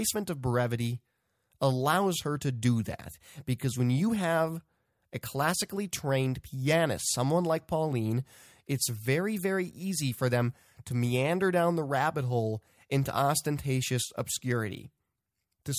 of brevity allows her to do that because when you have a classically trained pianist, someone like Pauline, it's very, very easy for them to meander down the rabbit hole into ostentatious obscurity, to